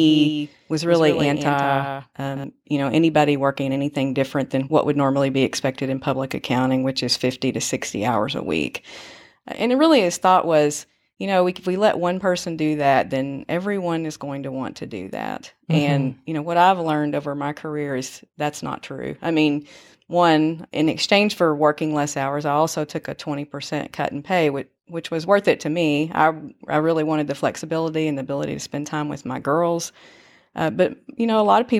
he was really anti. Um, you know anybody working anything different than what would normally be expected in public accounting which is 50 to 60 hours a week and it really his thought was you know, if we let one person do that, then everyone is going to want to do that. Mm-hmm. And, you know, what I've learned over my career is that's not true. I mean, one, in exchange for working less hours, I also took a 20% cut in pay, which, which was worth it to me. I, I really wanted the flexibility and the ability to spend time with my girls. Uh, but, you know, a lot of